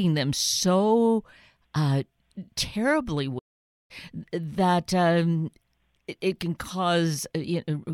them so uh, terribly with that um, it, it, can cause uh, you know,